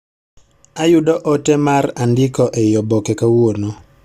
Ayudo ote mar andiko ei oboke kawuono